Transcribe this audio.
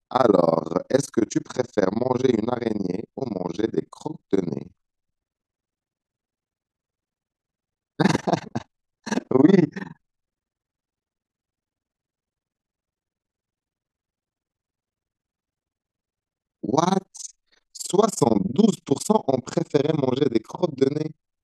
Alors, est-ce que tu préfères manger une araignée ou manger des crottes de nez? Oui, What? 72% ont préféré manger des crottes de nez.